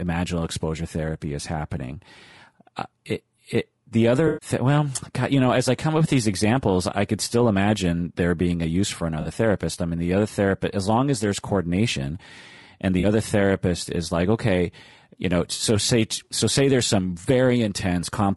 imaginal exposure therapy is happening. Uh, it, it, the other th- well, God, you know, as I come up with these examples, I could still imagine there being a use for another therapist. I mean, the other therapist, as long as there's coordination, and the other therapist is like, okay, you know, so say so say there's some very intense, complex